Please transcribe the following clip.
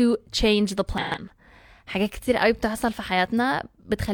to change the plan حاجات كتير قوي بتحصل في حياتنا بتخلينا